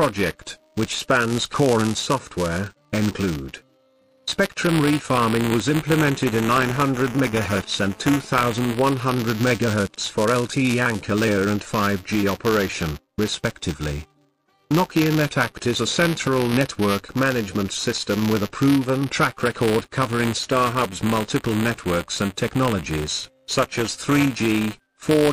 project, which spans core and software, include Spectrum refarming was implemented in 900 MHz and 2100 MHz for LTE anchor layer and 5G operation, respectively. Nokia NetAct is a central network management system with a proven track record covering StarHub's multiple networks and technologies, such as 3G, 4G